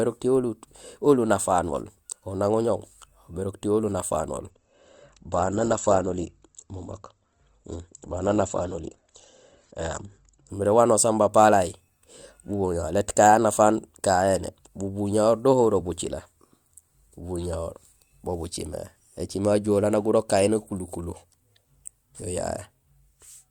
bérok oli unafanool; ho nang uñoow bérok téér oli unafanool baan nanafaan oli memeek; baan nanafaan oli éém. Numiré wanusaan bapalay bubuñahoor, léét kahi anafaan kahi indé, bubuñahoor dohoro bucilé; bubuñahoor bu bucimé; écimé ajoolee na gurok kahi nakulu kulu yo yayu.